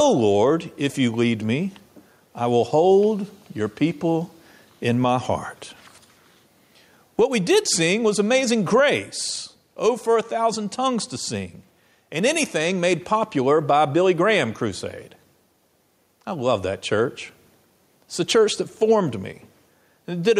Lord, if you lead me. I will hold your people in my heart. What we did sing was Amazing Grace, Oh for a Thousand Tongues to Sing, and anything made popular by Billy Graham Crusade. I love that church. It's the church that formed me. And it did